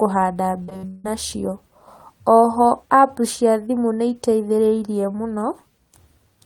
kũhanda mbembe nacio. Oho app cia thimũ nĩ iteithĩrĩirie mũno,